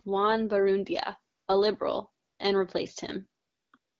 Juan Barrundia, a Liberal, and replaced him.